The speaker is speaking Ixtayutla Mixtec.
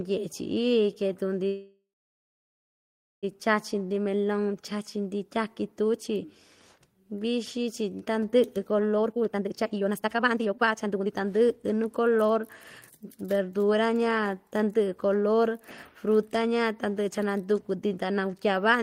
ndyeꞌe‑chi ii kee tuku‑ndi chachi‑ndi melon chachi‑ndi tyaki tuu‑chi ndixi chiꞌin tandɨꞌɨ color kuu tandɨꞌɨ cha iyo nastaka vaꞌa‑ndi iyo kuaꞌa cha nduku‑ndi tandɨꞌɨ nuu color, verdura ñaa tandɨꞌɨ color fruta ñaa, tandɨꞌɨ cha nanduku‑ndi ta nakutyavaꞌa‑ndi